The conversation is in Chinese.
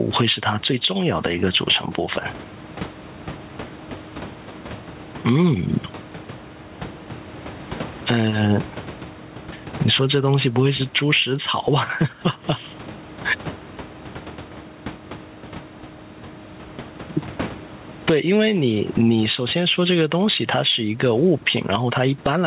物会是它最重要的一个组成部分。嗯，呃，你说这东西不会是猪食草吧？对，因为你你首先说这个东西它是一个物品，然后它一般